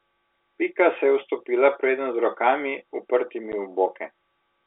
Pika se je ustopila predenj z rokami, uprtimi v boke.